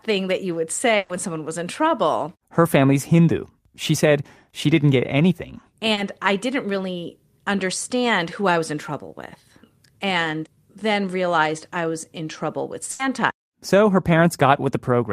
thing that you would say when someone was in trouble. Her family's Hindu. She said she didn't get anything. And I didn't really understand who I was in trouble with. And then realized I was in trouble with Santa. So her parents got with the program.